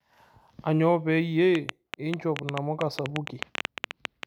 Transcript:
Aanyo payie inchop namuka sapuki